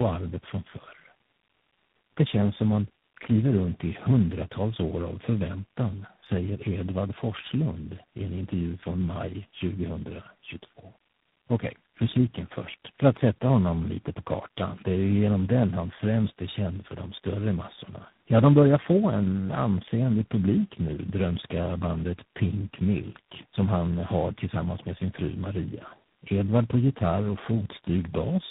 och arvet från förr. Det känns som man kliver runt i hundratals år av förväntan, säger Edvard Forslund i en intervju från maj 2022. Okej, okay musiken först, för att sätta honom lite på kartan. Det är ju genom den han främst är känd för de större massorna. Ja, de börjar få en ansenlig publik nu, drömska bandet Pink Milk, som han har tillsammans med sin fru Maria. Edvard på gitarr och fotstyrd bas,